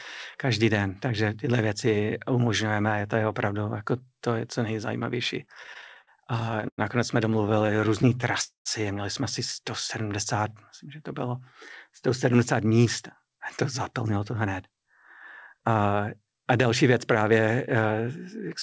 každý den. Takže tyhle věci umožňujeme, to je opravdu jako to je co nejzajímavější. A nakonec jsme domluvili různé trasy, měli jsme asi 170, myslím, že to bylo 170 míst. A to zaplnilo to hned. A, a další věc právě, eh, jak